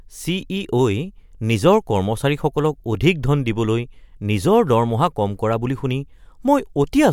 চি.ই.অ.’ই নিজৰ কৰ্মচাৰীসকলক অধিক ধন দিবলৈ নিজৰ দৰমহা কম কৰা বুলি শুনি মই অতি